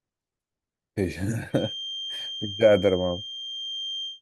rica ederim abi